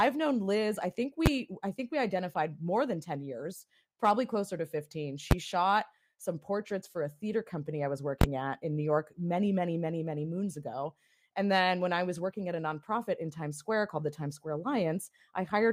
i've known liz i think we i think we identified more than 10 years probably closer to 15 she shot some portraits for a theater company I was working at in New York many, many, many, many moons ago. And then when I was working at a nonprofit in Times Square called the Times Square Alliance, I hired